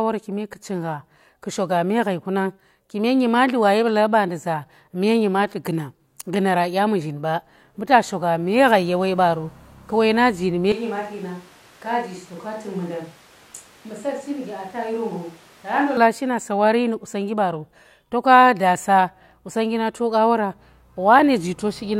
wor kume ku cing gha ku shega me ghai ku nang. kume nyimatli guna, gunara daya muzhin ba, mbu ta shoge me ghai ye woi baaro, ku woi naji nune nyimatli nang, kajisi ta ka tuk mundan mbu sarchi nuge aa ta yi rungu, ta ndola shina sawari nu qusonnggi baaro, toka daa sa qusonnggi nato qa wora, wane ji toshi dyi